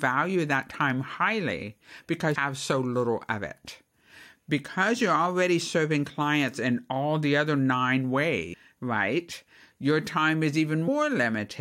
value that time highly because have so little of it. Because you're already serving clients in all the other nine ways, right? Your time is even more limited